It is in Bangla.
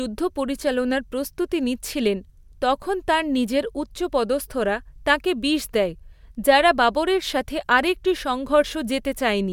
যুদ্ধ পরিচালনার প্রস্তুতি নিচ্ছিলেন, তখন তাঁর নিজের উচ্চপদস্থরা তাঁকে বিষ দেয়, যারা বাবরের সাথে আর একটি সংঘর্ষ যেতে চায়নি।